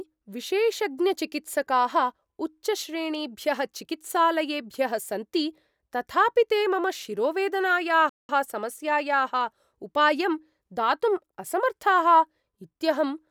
विशेषज्ञचिकित्सकाः उच्चश्रेणीभ्यः चिकित्सालयेभ्यः सन्ति तथापि ते मम शिरोवेदनायाः समस्यायाः उपायं दातुम् असमर्थाः इत्यहम्